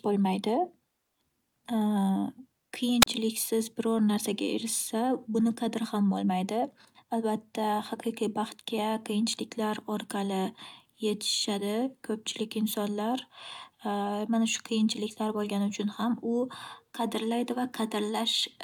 bo'lmaydi. Qiyinchiliksiz biror narsaga erishsa, buni qadri ham bo'lmaydi. Albatta, haqiqiy baxtga qiyinchiliklar orqali yetishishadi. Ko'pchilik insonlar mana shu qiyinchiliklar bo'lgani uchun ham u qadrlaydi va qadrlash